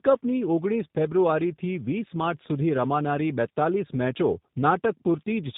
કપની ઓગણીસ ફેબ્રુઆરીથી, વીસ માર્ચ સુધી રમાનારી બેતાલીસ મેચો નાટક પૂરતી જ